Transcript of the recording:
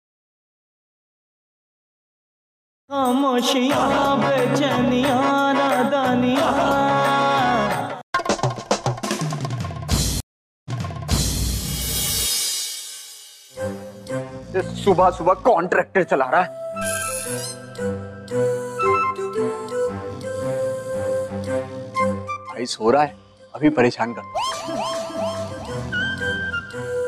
खामोशियां बेचैनियां नादानियां सुबह सुबह कॉन्ट्रैक्टर चला रहा है भाई सो रहा है अभी परेशान कर